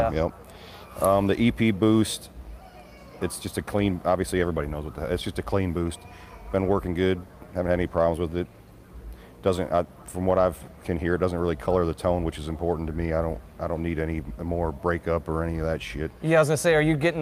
Yeah. Yep. Um, the EP boost, it's just a clean. Obviously, everybody knows what that. it's just a clean boost. Been working good. Haven't had any problems with it. Doesn't I, from what I've can hear, it doesn't really color the tone, which is important to me. I don't I don't need any more breakup or any of that shit. Yeah, I was gonna say, are you getting